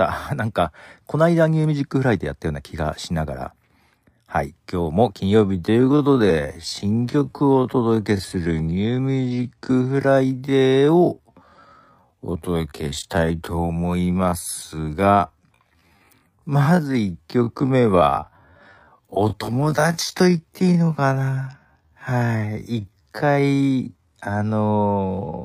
た、なんか、こないだニューミュージックフライでやったような気がしながら、はい、今日も金曜日ということで、新曲をお届けするニューミュージックフライデーをお届けしたいと思いますが、まず1曲目は、お友達と言っていいのかなはい、一回、あの